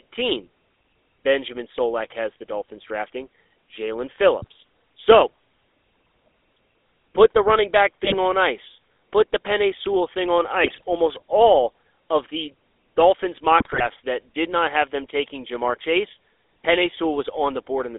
18, Benjamin Solak has the Dolphins drafting Jaelan Phillips. So, put the running back thing on ice, put the Penei Sewell thing on ice. Almost all of the Dolphins mock drafts that did not have them taking Ja'Marr Chase – Penei Sewell was on the board and the